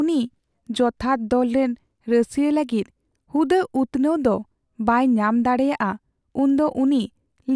ᱩᱱᱤ ᱡᱚᱛᱷᱟᱛ ᱫᱚᱞ ᱨᱮᱱ ᱨᱟᱹᱥᱤᱭᱟᱹ ᱞᱟᱹᱜᱤᱫ ᱦᱩᱫᱟᱹ ᱩᱛᱱᱟᱹᱣ ᱫᱚ ᱵᱟᱭ ᱧᱟᱢ ᱫᱟᱲᱮᱭᱟᱜᱼᱟ ᱩᱱ ᱫᱚ ᱩᱱᱤ